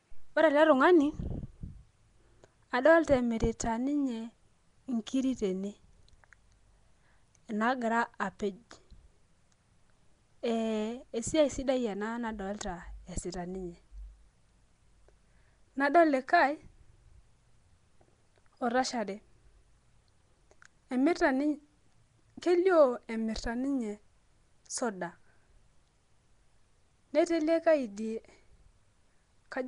aa ore ele tung'ani adolta emirita ninye inkiri tene, esiai sidai ena nadolta esita ninye, nadol likae otashare kelio emirta ninye isudai netii likae idie kajo